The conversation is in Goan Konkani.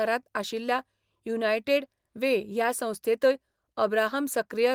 शारांत आशिल्ल्या युनायटेड वे ह्या संस्थेंतय अब्राहम सक्रीय